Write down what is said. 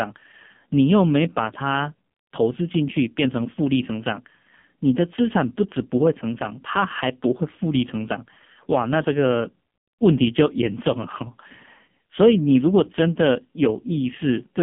长，你又没把它投资进去变成复利成长，你的资产不止不会成长，它还不会复利成长，哇，那这个问题就严重了。所以你如果真的有意识，对